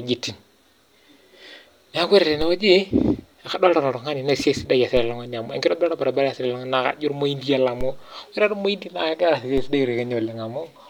wuejitin neeku ore tenewueji naa kadolita oltungani oitobirita orbaribara naa kajo ormoindi ele amu ore irmoindi negira aas esiai sidai oleng tele Osho